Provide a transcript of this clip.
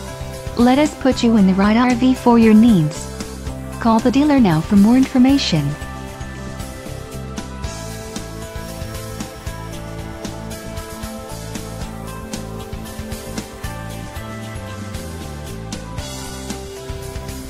Let us put you in the right RV for your needs. Call the dealer now for more information.